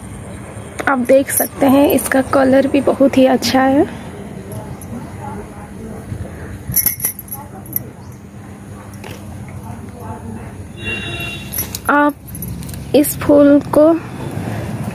आप देख सकते हैं इसका कलर भी बहुत ही अच्छा है आप इस फूल को